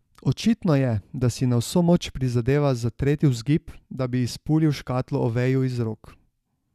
Očitno je, da si na vso moč prizadeva zatreti vzgib, da bi izpulil škatlo Oveju iz rok.